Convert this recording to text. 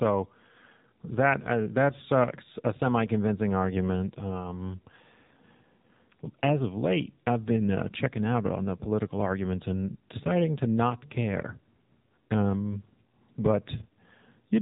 so that uh, that's uh, a semi-convincing argument. Um, as of late, I've been uh, checking out on the political arguments and deciding to not care. Um, but you